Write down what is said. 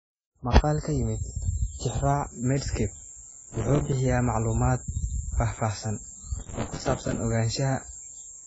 Maqaal ka yimid Tixraaca Medscape wuxuu bixiyaa macluumaad faahfaahsan oo ku saabsan ogaanshaha